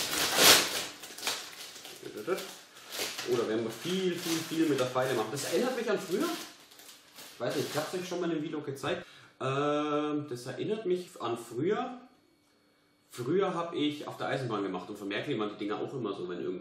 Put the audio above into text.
Oder wenn wir viel, viel, viel mit der Pfeile machen. Das erinnert mich an früher. Ich weiß nicht, ich habe es euch schon mal in einem Video gezeigt. Ähm, das erinnert mich an früher. Früher habe ich auf der Eisenbahn gemacht und von Merkel waren die Dinger auch immer so, wenn irgendwas